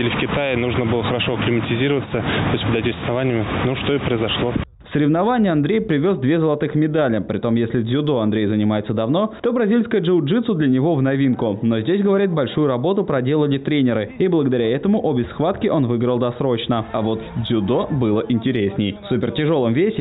в Китае, нужно было хорошо акклиматизироваться, то есть подойти с основаниями. Ну что и произошло. В соревнования Андрей привез две золотых медали. Притом, если дзюдо Андрей занимается давно, то бразильское джиу-джитсу для него в новинку. Но здесь, говорит, большую работу проделали тренеры. И благодаря этому обе схватки он выиграл досрочно. А вот дзюдо было интересней. В супертяжелом весе